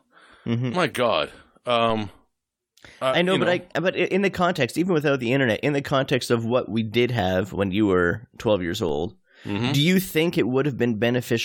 mm-hmm. my god um, I, I know, but know. I but in the context, even without the internet, in the context of what we did have when you were twelve years old, Mm-hmm. Do you think it would have been beneficial